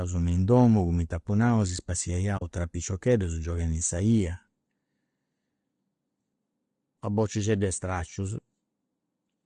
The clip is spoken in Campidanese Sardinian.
me in domu cumenti apu nau si spassiaius tra piciocheddus gioghendi in sa 'ia a bociteddas de istraccius,